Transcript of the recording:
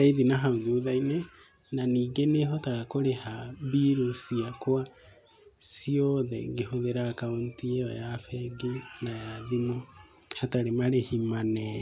nahau thutha-inĩ. Nanyingĩ nĩhotaga kũrĩha mbiru ciakwa ciothe ngĩhũthĩra akaunti ĩo ya bengi na ya thimũ hatarĩ marĩhi manene